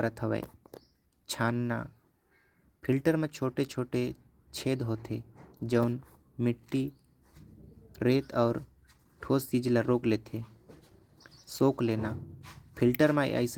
करत। हैवे छानना फिल्टर में छोटे छोटे छेद होते जवान मिट्टी रेत आऊ। ठोस चीज ल रोक लहे होते जैसे शोक लेना। फिल्टर में ऐसा